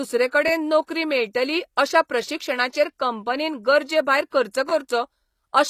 दुसरेकडेन नोकरी मेळटली अशा प्रशिक्षणाचेर कंपनीन गरजेभायर खर्च करचो अशें